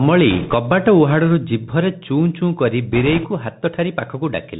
କମଳୀ କବାଟ ଉହାଡ଼ରୁ ଜିଭରେ ଚୁଁ- ଚୁଁ କରି ବୀରେଇକୁହାତ ଠାରି ପାଖକୁ ଡାକିଲା